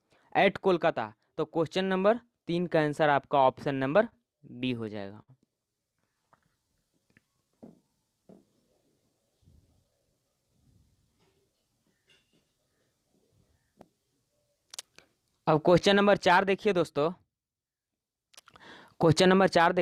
eight Kolkata तो question number तीन का आंसर आपका ऑप्शन नंबर डी हो जाएगा अब क्वेश्चन नंबर चार देखिए दोस्तों क्वेश्चन नंबर चार